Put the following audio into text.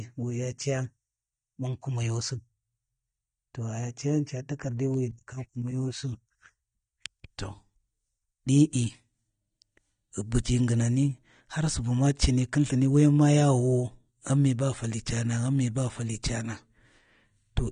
wi hi cayan muna kumiyusin, to ghi ya cayan ca takardai wi ghi ndaka kumiyusin to ɗi’i, ghu buji nginani, har Subu ma cini khin Lthini, wuyan ma ya wuwau, ghan mi ba ghu fali caana, ghan mi ba ghu fali caana? To